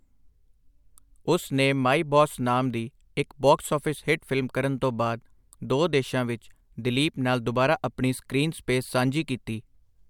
ਉਸ ਨੇ 'my boss' ਨਾਮ ਦੀ ਇੱਕ ਬਾਕਸ ਆਫ਼ਿਸ ਹਿੱਟ ਫ਼ਿਲਮ ਕਰਨ ਤੋਂ ਬਾਅਦ ਦੋ ਦੇਸ਼ਾਂ ਵਿੱਚ ਦਿਲੀਪ ਨਾਲ ਦੁਬਾਰਾ ਆਪਣੀ ਸਕ੍ਰੀਨ ਸਪੇਸ ਸਾਂਝੀ ਕੀਤੀ।